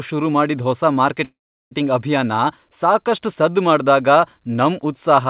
ಶುರುಮಾಡಿದ್ ಹೊಸ ಮಾರ್ಕೆಟಿಂಗ್ ಅಭಿಯಾನ ಸಾಕಷ್ಟ್ ಸದ್ದ್ ಮಾಡ್ದಾಗ ನಮ್ ಉತ್ಸಾಹನೂ